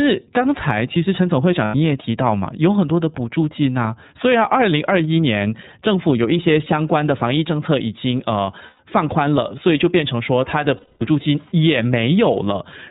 是刚才其实陈总会长你也提到嘛，有很多的补助金啊。虽然二零二一年政府有一些相关的防疫政策已经呃放宽了，所以就变成说他的助金也没有了，